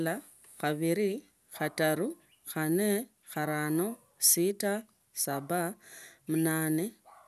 khabili, khataru, khanne, kharano, sita, saba, mnane,